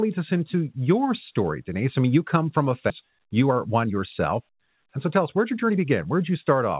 leads us into your story, Denise. I mean, you come from a family you are one yourself. And so tell us, where'd your journey begin? Where'd you start off?